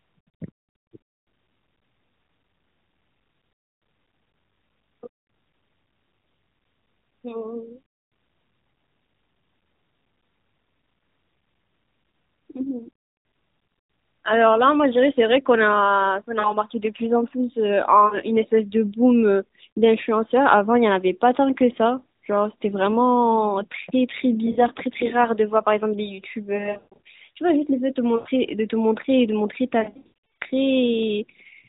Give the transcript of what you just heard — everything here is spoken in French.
Mhm. Mhm. Alors là, moi, je dirais, c'est vrai qu'on a, qu'on a remarqué de plus en plus euh, un- une espèce de boom euh, d'influenceurs. Avant, il n'y en avait pas tant que ça. Genre, c'était vraiment très, très bizarre, très, très rare de voir, par exemple, des youtubeurs ou, tu vois, juste le fait de te montrer, de te montrer et de montrer ta vie, c'était très,